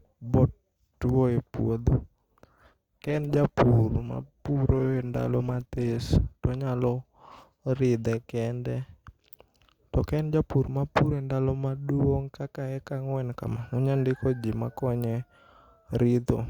botwo e puotho. Ka en japur ma puro e ndalo ma this to onyalo ridhe kende, to ka en japur ma puro e ndalo ma maduong kaka heka ang'wen ka ma onyalo ndiko jo ma konye ritho.